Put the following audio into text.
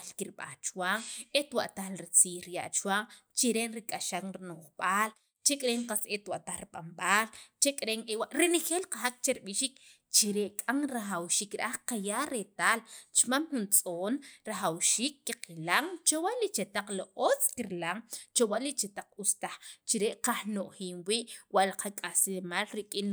kirb'aj chuwan, etwa' taj ritziij riya' chuwan cheren xirik'axan rino'jb'al chek'eren et wa taj rib'anb'al chek'eren ewa' renejeel kajak che rib'ixiik chire' k'an rajawxiik qaya' retaal chipaam jun tz'oon rajawxiik qaqirilan chewa' li chetaq otz kirilan, chewa' li chetaq us taj chire' kajno'jin wii' wa qak'aslemaal rik'in